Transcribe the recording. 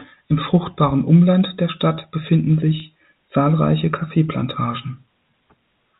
Im fruchtbaren Umland der Stadt befinden sich zahlreiche Kaffeeplantagen.